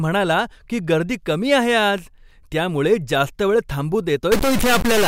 म्हणाला की गर्दी कमी आहे आज. त्यामुळे जास्त वेळ थांबू देतोय तो इथे आपल्याला.